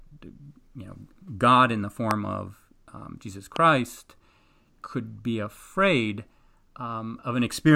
you know God in the form of um, Jesus Christ could be afraid? um, of an experience